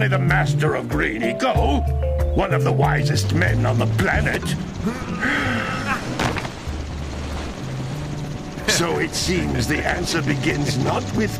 the master of Green Eco, one of the wisest men on the planet. so it seems the answer begins not with